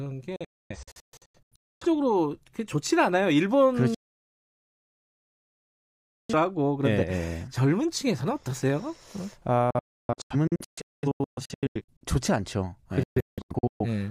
게 전반적으로 좋지는 않아요. 일본 그렇죠. 하고 그런데 예, 예. 젊은 층에서는 어떠세요? 아 젊은 층에서도 사실 좋지 않죠. 예, 그래요. 좋지 않고 예.